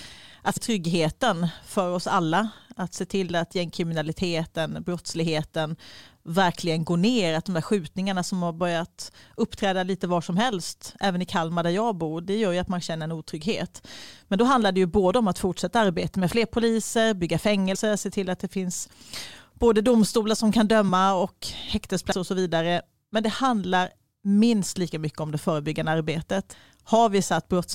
att tryggheten för oss alla, att se till att gängkriminaliteten, brottsligheten verkligen går ner, att de där skjutningarna som har börjat uppträda lite var som helst, även i Kalmar där jag bor, det gör ju att man känner en otrygghet. Men då handlar det ju både om att fortsätta arbetet med fler poliser, bygga fängelser, se till att det finns både domstolar som kan döma och häktesplatser och så vidare. Men det handlar minst lika mycket om det förebyggande arbetet. Har vi satt brottslingar